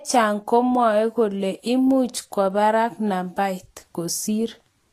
Chechang komwoe kole imuch nambait kwo barak kosir.